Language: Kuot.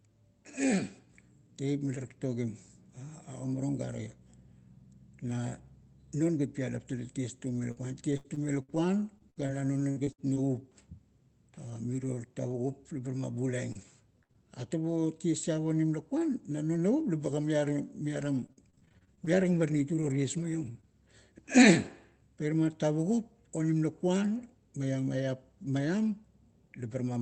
teip mila taktogim. Ogimarung gare, na non gat pialap talet tiestung me lakuan, tiestung me lakuan, ga na non gat navup, miro tavukup labar mabulaing. Atabo tiesiep onim lakuan, na non navup, laba ga miaring, miarim, miaring maranit uro ties maiong. Pa irama tavukup onim lakuan maiam eap maiam, labar